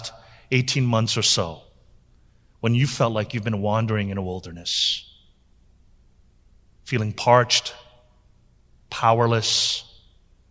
18 months or so when you felt like you've been wandering in a wilderness feeling parched, powerless,